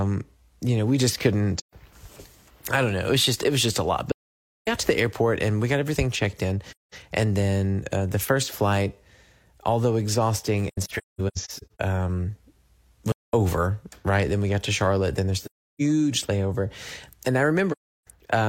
um, you know, we just couldn't, I don't know. It was just, it was just a lot. But got to the airport and we got everything checked in. And then uh, the first flight, although exhausting and strenuous, um, was over, right? Then we got to Charlotte. Then there's huge layover. And I remember,